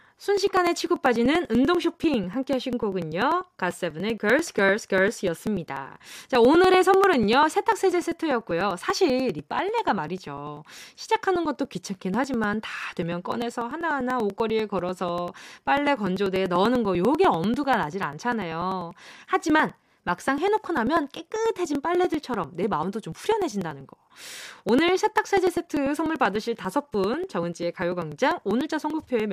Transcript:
순식간에 치고 빠지는 운동 쇼핑 함께 하신 곡은요. 갓세븐의 Girls, Girls, Girls 였습니다. 자, 오늘의 선물은요. 세탁세제 세트였고요. 사실 이 빨래가 말이죠. 시작하는 것도 귀찮긴 하지만 다 되면 꺼내서 하나하나 옷걸이에 걸어서 빨래 건조대에 넣는 거 요게 엄두가 나질 않잖아요. 하지만 막상 해놓고 나면 깨끗해진 빨래들처럼 내 마음도 좀 후련해진다는 거. 오늘 세탁 세제 세트 선물 받으실 다섯 분 정은지의 가요광장 오늘자 선곡표에